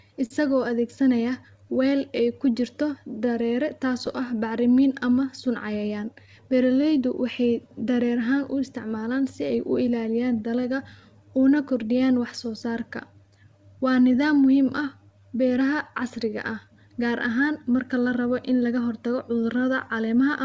isagoo adeegsanaya weyl ay ku jirto dareere taaso ah bacrimiin ama sun cayayaan. Beerileydu waxay dareerahaan u isticmaalaan si ay u ilaaliyaan dalaga una kordhiyaan wax soo saarka. Waa nidaam muhim ah beeraha casriga ah gaar ahaan marka la rabo in laga hortago cudurada caleemaha